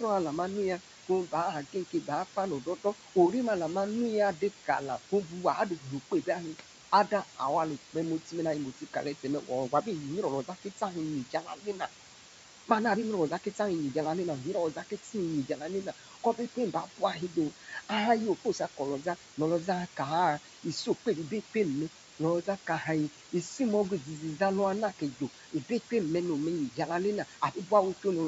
pion, ma-nuya, ku-ba, hagim ki ba kpa no-odor-dodor. Orim allama nuya ade, ka-lor, bua bi ri-oh okpebi ahim, ada awor. ala yi-mostie kale-tie, mer wabi yior olo-za ki-tie un, neji ala, alena, kor ber epua, ame ba pua uni dowu, alimi, ayo-okposi akor olo-za, no-lo za, aka-ki si. okpebi ebi, echumer no-lo za kahie, zie-morga izi-za, ala-wua-nu aki ju ibi, echumer, yie-jie alalena, ibu awey echwu,